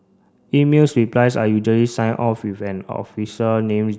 emails replies are usually signed off with an officer name